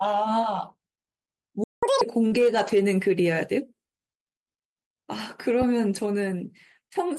아. 모두에게 공개가 되는 글이어야 돼요? 아, 그러면 저는 평생